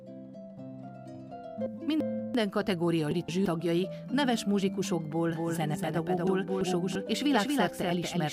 Minden kategória zsűri tagjai neves muzsikusokból, zenepedagógusokból és világszerte elismert